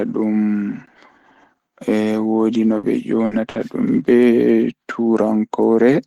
njiddaade. Miɗo waawaa njiddaade be nder hawrde ngal ko